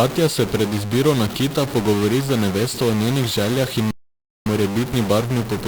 Katja se pred izbiro nakita pogovori z nevesto o njenih željah in morebitni barvni